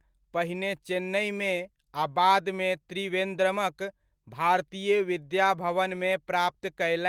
पहिने चेन्नइमे आ बादमे त्रिवेन्द्रमक भारतीय विद्या भवनमे प्राप्त कयलनि।